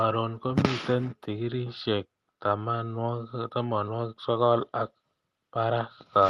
Karon komiten tikriishek tamanwogik sogol ak parak karon